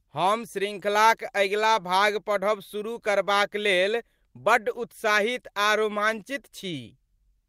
हम शृंखलाक अगिला भाग पढ़ब शुरू करबाक लेल बड्ड उत्साहित आ रोमाञ्चित छी!